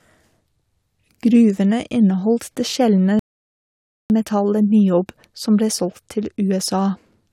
Gruvene inneholdt det sjeldne metallet niob, som ble solgt til USA.